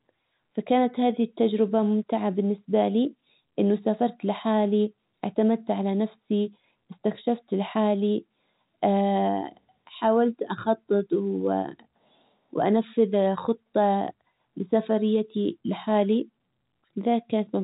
فكانت هذه التجربة ممتعة بالنسبة لي انه سافرت لحالي اعتمدت على نفسي استكشفت لحالي حاولت اخطط وانفذ خطة لسفريتي لحالي ذاك كانت